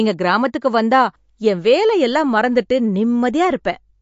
எங்க கிராமத்துக்கு வந்தா என் வேலையெல்லாம் மறந்துவிட்டு நிம்மதியா இருப்பேன்.